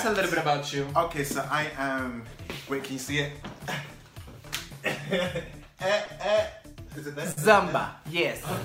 a little bit about you. Okay, so I am. Wait, can you see it? eh, eh. Is it Zumba. Yes.